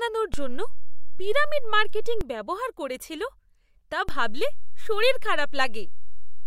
বানানোর জন্য pyramid marketing ব্যবহার করেছিল তা ভাবলে শরীর খারাপ লাগে।